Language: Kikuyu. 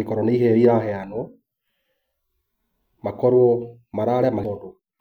angĩkorũo nĩ iheo iraheanwo makorũo mararĩa tondũ